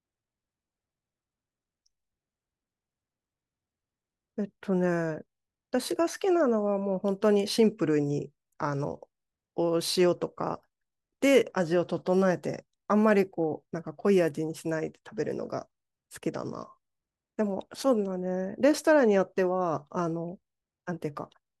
えっとね、私が好きなのはもう本当にシンプルに、あの、お塩とか、で味を整えて、あんまりこう、なんか濃い味にしないで食べるのが好きだな。でも、そうだね。レストランによっては、あの、なんていうか、